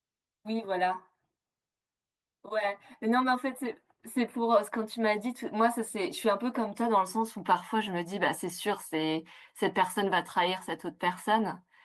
Oui, voilà. Ouais. Mais non, mais en fait, c'est c'est pour euh, ce que tu m'as dit. tout- Moi, ça c'est, je suis un peu comme toi dans le sens où parfois je me dis, bah c'est sûr, c'est cette personne va trahir cette autre personne.